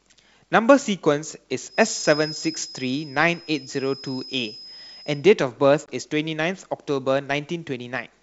number sequence is S seven six three nine eight zero two A and date of birth is twenty ninth October nineteen twenty nine